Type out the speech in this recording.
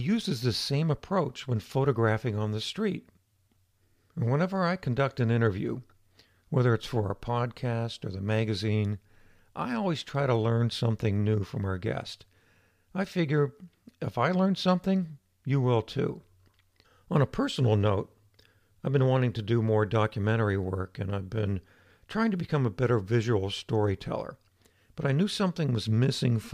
uses the same approach when photographing on the street. Whenever I conduct an interview, whether it's for a podcast or the magazine, I always try to learn something new from our guest. I figure if I learn something, you will too. On a personal note, I've been wanting to do more documentary work and I've been trying to become a better visual storyteller. But I knew something was missing